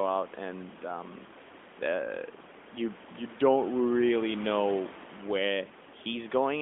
out, and um, uh, you you don't really know where he's going